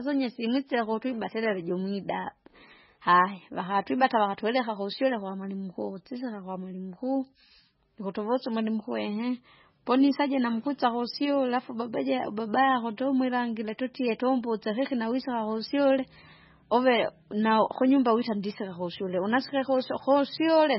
unye simwisira kutwibatire lijumwidaba. Haya vakatwibata vakatuleka kusyule kwamwalimu mkuu ukutsisika kwamwalimu mkuu! ukutuvusu umwarimu mkuu eehe, ponisaje namkwisa kusyule afu babaje babako tumwilangire tutie tumbuse kikinawisa wakusyule uve ukunyumba wita ndiseka kusyule unasike kusyo- kusyule